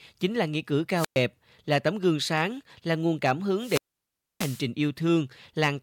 chính là nghĩa cử cao đẹp, là tấm gương sáng, là nguồn cảm hứng trình yêu thương, lan